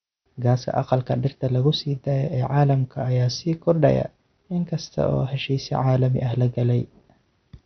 Gaaska aqalka dhirta lagu sii daayo ee caalamka ayaa sii kordhaya in kasta oo heshiisyo caalami ah la galay.